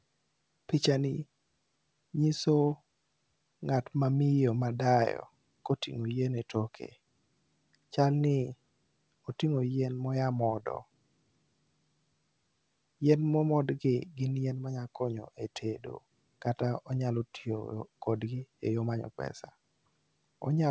Pichani nyiso ng'at mamiyo madayo koting'o yien etoke, chal ni oting'o yien moa modo. Yien momod gi gin yien manyalo konyo e tedo kata onyalo tiyo kodgi eyor manyo pesa. Onyalo